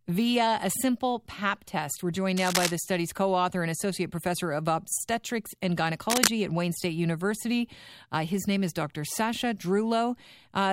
via a simple pap test. We're joined now by the study's co author and associate professor of obstetrics and gynecology at Wayne State University. Uh, his name is Dr. Sascha Drewlo. Uh,